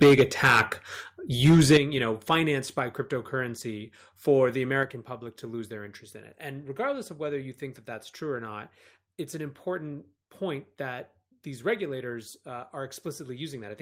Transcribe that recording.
big attack using, you know, financed by cryptocurrency for the American public to lose their interest in it. And regardless of whether you think that that's true or not, it's an important point that these regulators uh, are explicitly using that. I